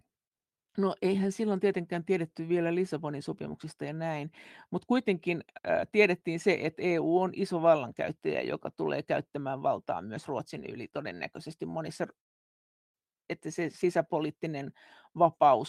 No eihän silloin tietenkään tiedetty vielä Lissabonin sopimuksista ja näin, mutta kuitenkin tiedettiin se, että EU on iso vallankäyttäjä, joka tulee käyttämään valtaa myös Ruotsin yli todennäköisesti monissa, että se sisäpoliittinen vapaus